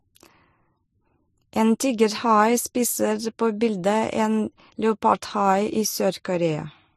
En tigerhai spiser på bildet en leopardhai i Sør-Korea.